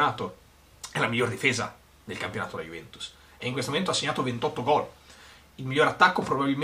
campionato. È la miglior difesa del campionato della Juventus. E in questo momento ha segnato 28 gol. Il miglior attacco probabilmente